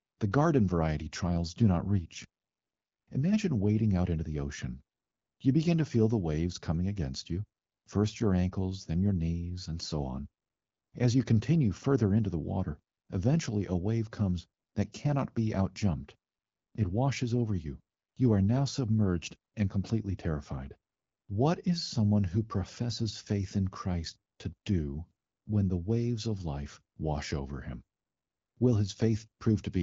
the garden variety trials do not reach. Imagine wading out into the ocean. You begin to feel the waves coming against you, first your ankles, then your knees, and so on. As you continue further into the water, eventually a wave comes that cannot be outjumped. It washes over you. You are now submerged and completely terrified. What is someone who professes faith in Christ to do when the waves of life wash over him? Will his faith prove to be